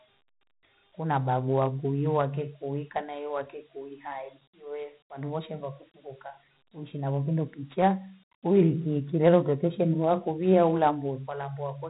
kuna balua kuiwa kekuika na iwa keku hi hai, iwe vanduvosha vakufunguka uishi nawe kindo kichaa uevikie kilengo kesho mlakubiya ula mbukwa lambu akuka